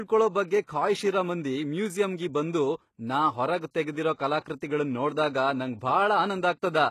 ತಿಳಕೊಳ ಬಗ್ಗೆ ಖಾಯ್ಷ್ ಇರ ಮಂದಿ ಮ್ಯೂಸಿಯಂಗಿ ಬಂದು ನಾ ಹೊರಗ್ ತೆಗದಿರ ಕಲಾಕೃತಿಗಳನ್ ನೋಡ್ದಾಗ ನಂಗ್ ಭಾಳ ಆನಂದ್ ಆಗ್ತದ.